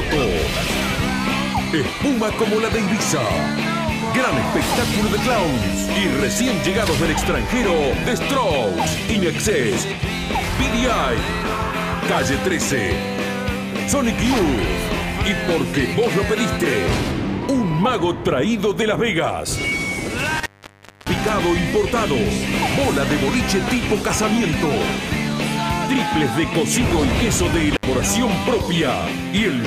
Doto. Espuma como la de Ibiza gran espectáculo de clowns y recién llegados del extranjero, The Strokes, Inexcess, P.D.I, Calle 13, Sonic Youth y porque vos lo pediste, un mago traído de Las Vegas. picado importado, bola de boliche tipo casamiento, triples de cocido y queso de elaboración propia y el